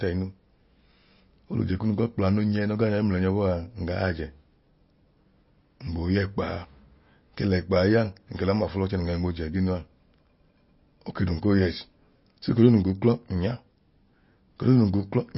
tainu. Oloje kunu gọ kpla no nyẹ no ga nyọi mlẹnyọ bọa ngaa y'ajẹ ngboo y'ẹkpaa, nke l'ẹkpaa ya nke lọ mafu l'ọchẹ nun ge nw'oje ẹgunu a okedum koo yes. So eko duu nun g'uklọ n'ya, eko doodu nun gu uklọ